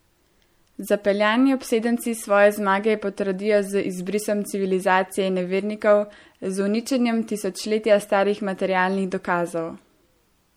Zapeljani obsedenci svoje zmage potrdijo z izbrisom civilizacije nevernikov, z uničenjem tisočletja starih materialnih dokazov.